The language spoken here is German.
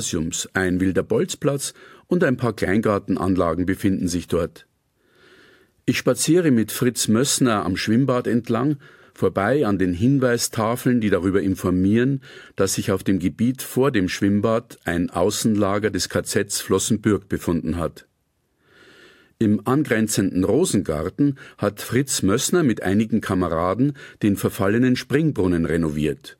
Gymnasiums, ein wilder Bolzplatz und ein paar Kleingartenanlagen befinden sich dort. Ich spaziere mit Fritz Mössner am Schwimmbad entlang, vorbei an den Hinweistafeln, die darüber informieren, dass sich auf dem Gebiet vor dem Schwimmbad ein Außenlager des KZ Flossenbürg befunden hat. Im angrenzenden Rosengarten hat Fritz Mössner mit einigen Kameraden den verfallenen Springbrunnen renoviert.